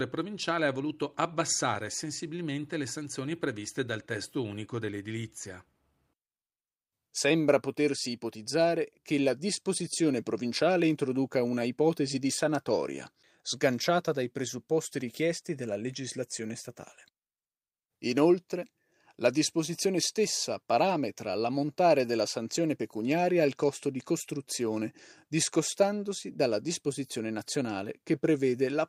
provinciale ha voluto abbassare sensibilmente le sanzioni previste dal testo unico dell'edilizia. Sembra potersi ipotizzare che la disposizione provinciale introduca una ipotesi di sanatoria, sganciata dai presupposti richiesti dalla legislazione statale. Inoltre, la disposizione stessa parametra l'ammontare della sanzione pecuniaria al costo di costruzione, discostandosi dalla disposizione nazionale che prevede